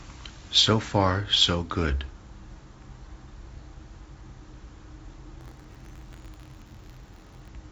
So far so good.